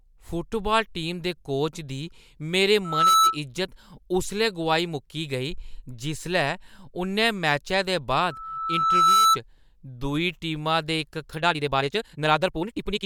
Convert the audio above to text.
football team दे coach दी मेरे मनै च इज्जत उसलै गोआई मुक्की गेई जिसलै उʼन्नै मैचै दे बाद इंटरव्यू च दूई टीमा दे इक खडारी दे बारे च नरादरपूर्ण टिप्पणी